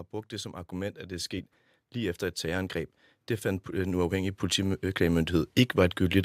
brugt det som argument, at det er sket lige efter et terrorangreb, det fandt øh, den uafhængige politiklagemyndighed ikke var et gyldigt